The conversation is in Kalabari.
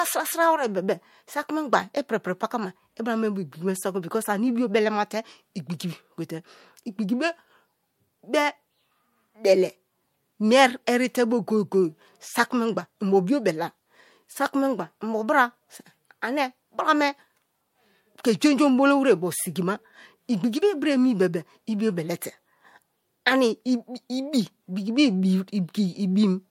sira-sira we bebe sakimengba i pri-pri pakana i bra me bo igbigi me so gbokiri gote. Igbigi be-be bele mie erite bo goye-goye saki mengba in bo bio belai, saki mengba inbo bra ke jen-je obolo were ogbo sigima, igbigi me ibra emi bebe i biobelite ani ibi igbigi me ibin,